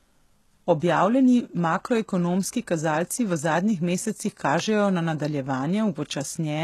Objavljeni makroekonomski kazalci v zadnjih mesecih kažejo na nadaljevanje upočasnjene